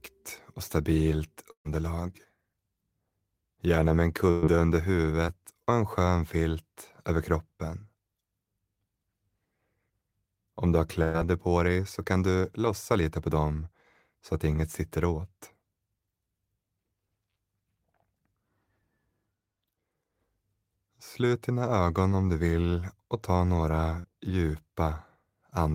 och stabilt underlag. Gärna med en kudde under huvudet och en skön filt över kroppen. Om du har kläder på dig så kan du lossa lite på dem så att inget sitter åt. Slut dina ögon om du vill och ta några djupa